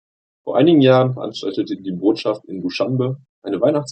Vor einigen Jahren veranstaltete die Botschaft in Duschanbe eine "Weihnachtsfeier"